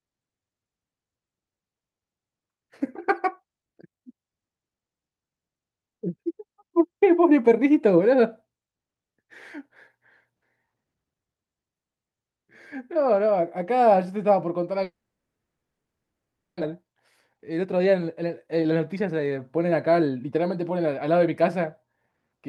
¿por qué, pobre perrito, boludo? No, no, acá yo te estaba por contar algo normal. El otro día en, en- en las noticias eh, ponen acá, el- literalmente ponen al, al lado de mi casa,